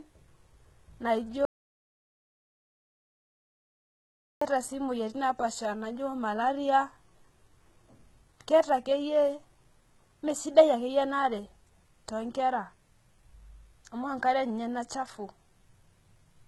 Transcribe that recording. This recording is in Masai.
naijo keeta moyiaritin naijo maleria keeta akeyie mesidai akeyie enaare tonkera amu enkare ena chafu .